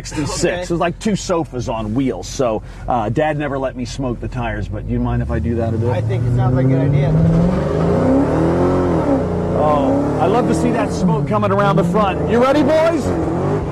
'66. okay. It was like two sofas on wheels. So, uh, Dad never let me smoke the tires. But you mind if I do that a bit? I think it sounds like a good idea. Oh, I love to see that smoke coming around the front. You ready, boys?